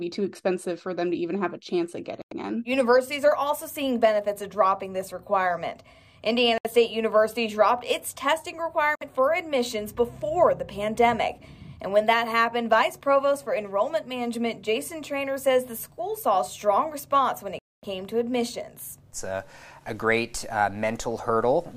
be too expensive for them to even have a chance at getting in. Universities are also seeing benefits of dropping this requirement. Indiana State University dropped its testing requirement for admissions before the pandemic. And when that happened, Vice Provost for Enrollment Management Jason Trainer says the school saw a strong response when it came to admissions. It's a, a great uh, mental hurdle